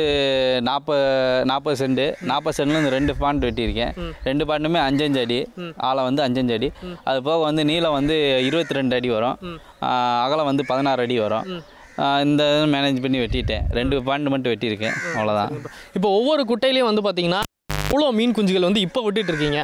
நாற்பது நாற்பது செண்டு நாற்பது சென்ட்ல இந்த ரெண்டு பாண்ட் வெட்டியிருக்கேன் ரெண்டு பாண்டுமே அஞ்சஞ்சு அடி ஆழம் வந்து அஞ்சஞ்சு அடி அது போக வந்து நீளம் வந்து இருபத்தி ரெண்டு அடி வரும் அகலம் வந்து பதினாறு அடி வரும் இந்த மேனேஜ் பண்ணி வெட்டிட்டேன் ரெண்டு பாண்ட் மட்டும் வெட்டியிருக்கேன் அவ்வளோதான் இப்போ ஒவ்வொரு குட்டையிலையும் வந்து பார்த்தீங்கன்னா எவ்வளோ மீன் குஞ்சுகள் வந்து இப்போ விட்டுட்டு இருக்கீங்க